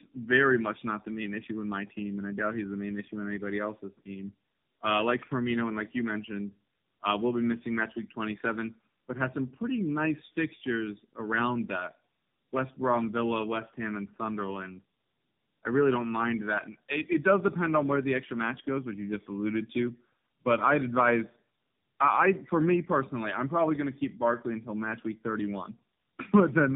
very much not the main issue in my team, and I doubt he's the main issue in anybody else's team. Uh, like Firmino and like you mentioned, uh, will be missing match week 27, but has some pretty nice fixtures around that. West Brom Villa, West Ham, and Sunderland. I really don't mind that. It, it does depend on where the extra match goes, which you just alluded to. But I'd advise, I, I for me personally, I'm probably going to keep Barkley until match week 31. but then,